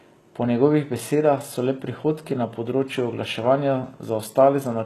Po njegovih besedah so le prihodki na področju oglaševanja zaostali za